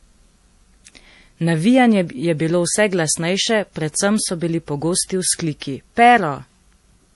Navijanje je bilo vse glasnejše, predvsem so bili pogosti vzkliki: "Pero!